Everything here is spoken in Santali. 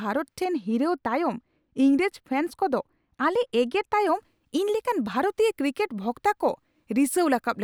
ᱵᱷᱟᱨᱚᱛ ᱴᱷᱮᱱ ᱦᱤᱨᱟᱹᱣ ᱛᱟᱭᱚᱢ ᱤᱝᱨᱮᱡᱽ ᱯᱷᱮᱱᱥ ᱠᱚᱫᱚ ᱟᱞᱮ ᱮᱜᱮᱨ ᱛᱟᱭᱚᱢ ᱤᱧ ᱞᱮᱠᱟᱱ ᱵᱷᱟᱨᱚᱛᱤᱭᱚ ᱠᱨᱤᱠᱮᱴ ᱵᱷᱚᱠᱛᱟ ᱠᱚ ᱨᱤᱥᱟᱹᱣ ᱨᱟᱠᱟᱵ